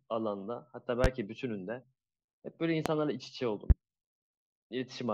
alanda hatta belki bütününde hep böyle insanlarla iç içe oldum. iletişim